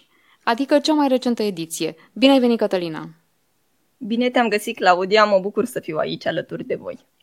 adică cea mai recentă ediție. Bine ai venit, Cătălina! Bine te-am găsit, Claudia, mă bucur să fiu aici alături de voi.